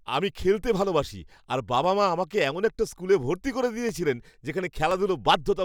আমি খেলতে ভালোবাসি, আর বাবা মা আমাকে এমন একটা স্কুলে ভর্তি করে দিয়েছিলেন যেখানে, খেলাধুলো বাধ্যতামূলক